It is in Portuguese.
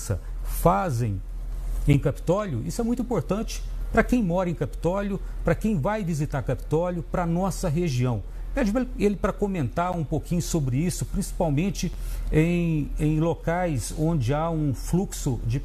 fazem em Capitólio, isso é muito importante para quem mora em Capitólio, para quem vai visitar Capitólio, para a nossa região. Pede ele para comentar um pouquinho sobre isso, principalmente em, em locais onde há um fluxo de